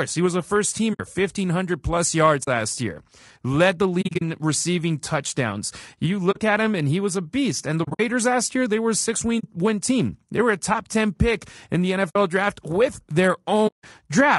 he was a first teamer, 1,500 plus yards last year, led the league in receiving touchdowns. You look at him, and he was a beast. And the Raiders last year, they were a six win team. They were a top 10 pick in the NFL draft with their own draft.